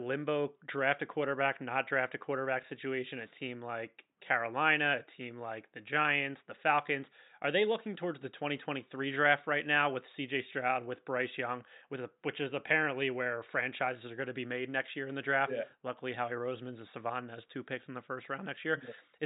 limbo draft a quarterback, not draft a quarterback situation, a team like Carolina, a team like the Giants, the Falcons, are they looking towards the 2023 draft right now with CJ Stroud, with Bryce Young, with a, which is apparently where franchises are going to be made next year in the draft. Yeah. Luckily, Howie Roseman's a savant and has two picks in the first round next year. Yeah. Is